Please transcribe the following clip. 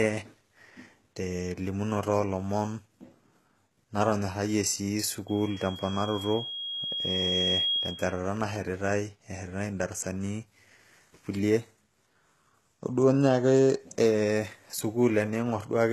telimunoto oolomon, natonyorayie sii sukuul te mponaroto, ee tenchatata nashetititae, eetae idarasanikulie, ore duoo naaji tening'or